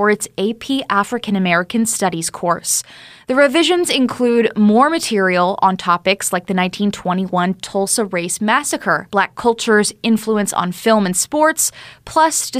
its AP African American Studies course. The revisions include more material on topics like the 1921 Tulsa Race Massacre, black culture's influence on film and sports, plus